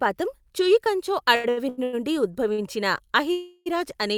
జలపాతం చుయికంచో అడవి నుండి ఉద్భవించిన అహిరాజ్ అనే